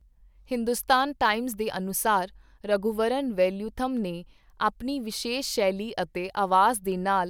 Hindustan Times ਦੇ ਅਨੁਸਾਰ, 'ਰਘੁਵਰਨ ਵੇਲਯੁਥਮ ਨੇ ਆਪਣੀ ਵਿਸ਼ੇਸ਼ ਸ਼ੈਲੀ ਅਤੇ ਆਵਾਜ਼ ਦੇ ਨਾਲ